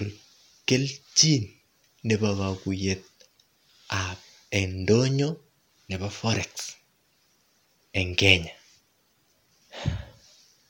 keljiin ab ndonyoo nebo [forex] nebo a eng emet ab kenya